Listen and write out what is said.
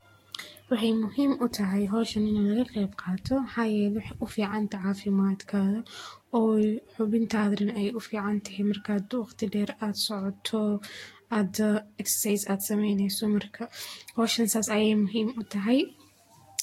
Waxee muhiim utahay in howshan laga qeyb qato maxaa yele maxee uficantahay cafimaadka oo xubin tagero ee uficantahay marka waqti badan socoto, aaad egsasais in muhiim u tahay